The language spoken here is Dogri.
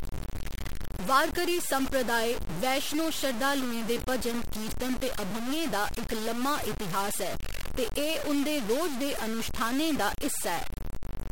वारकरी संप्रदाय, वैश्णों शरधालुएं दे भजन, कीर्तन ते अभंगें दा इक लम्मा इतिहास ऐ ते एह्‌‌ उं'दे रोज दे अनुश्ठानें दा हिस्सा ऐ।